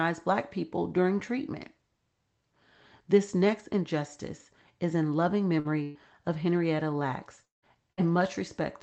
black people during treatment. This next injustice is in loving memory of Henrietta Lacks and much respect